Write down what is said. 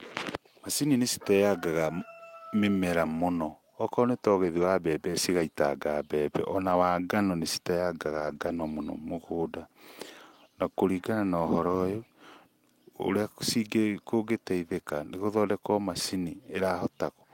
Macini nĩciteyangaga mĩmera mũno akorwo nĩta ũgethi wa mbembe, cigaitanga mbembe ona wa ngano nĩciteyangaga ngano mũno mũgũnda. Na kũringana na ũhoro ũyũ ũrĩa tũngĩteithĩka nĩ gũthondekwo macini ĩrahota